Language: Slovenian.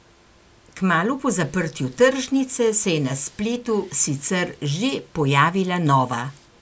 Kmalu po zaprtju tržnice se je na spletu sicer že pojavila nova.